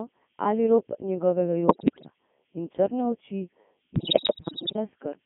ali rob njegovega jopiča in črne oči ji je napolnila skrb.